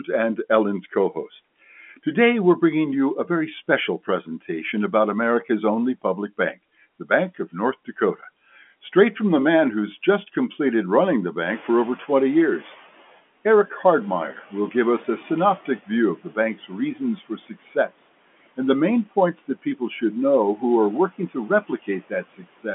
and Ellen's co host. Today we're bringing you a very special presentation about America's only public bank, the Bank of North Dakota, straight from the man who's just completed running the bank for over 20 years. Eric Hardmeyer will give us a synoptic view of the bank's reasons for success and the main points that people should know who are working to replicate that success